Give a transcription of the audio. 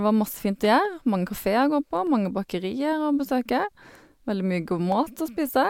det var masse fint å gjøre, mange kafeer å gå på, mange bakerier å besøke, veldig mye god mat å spise.